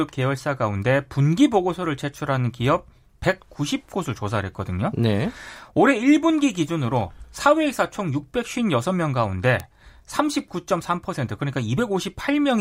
계열사 가운데 분기 보고서를 제출하는 기업 190곳을 조사를 했거든요. 네. 올해 1분기 기준으로 사회이사 총 656명 가운데 39.3% 그러니까 258명이